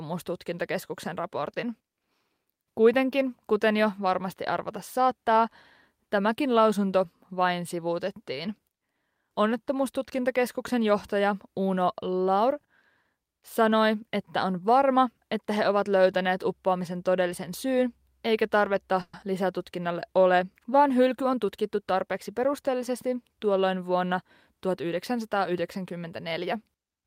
onnettomuustutkintakeskuksen raportin. Kuitenkin, kuten jo varmasti arvata saattaa, tämäkin lausunto vain sivuutettiin. Onnettomuustutkintakeskuksen johtaja Uno Laur sanoi, että on varma, että he ovat löytäneet uppoamisen todellisen syyn, eikä tarvetta lisätutkinnalle ole, vaan hylky on tutkittu tarpeeksi perusteellisesti tuolloin vuonna 1994.